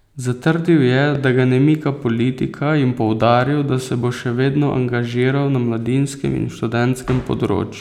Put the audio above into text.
Zatrdil je, da ga ne mika politika, in poudaril, da se bo še vedno angažiral na mladinskem in študentskem področju.